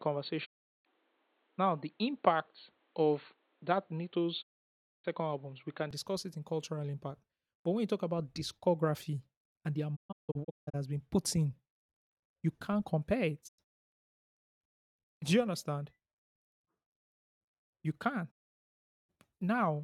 conversation now, the impact of that Naeto's second albums, we can discuss it in cultural impact. But when you talk about discography and the amount of work that has been put in, you can't compare it. Do you understand? You can't. now,